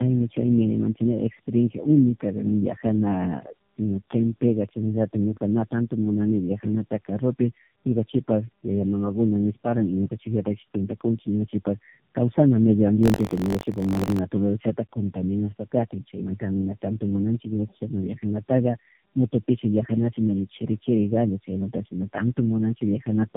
Chay chaymi manchanay experecnia unica kan viajana china trenpeka chashnallatik ñuka mana tanto munani vjianata carrupi ñukañukanchipa yaya mamakuna nishparan ñukanchiklla ña cuentacunchik ñukanchik medio ambiente ñukanchipak madre naturalezata contaminashpaka katin chaymantami mana tanto munanchik ñukanchik chakna viajanataka mutupishi viajanashi medio chiri chiri can chaymuntash mana tanto munanchik vijanataga